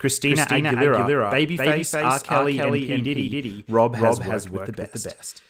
Christina Aguilera, Babyface, R. Kelly, and P. Diddy, Rob has worked with the best.